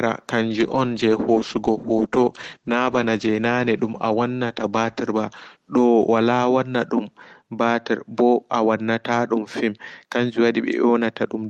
kanju on jei hosugo hoto naɓana jei naane dum awannata dum ɓatir ɓa do wala wannadum ɓatir ɓo awannatadum fim kanjuwadi ɓe yonata dum